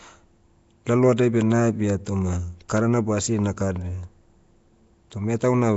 lalohadai beh na abia toma, karana beh asi nakaraia. Toh metauna,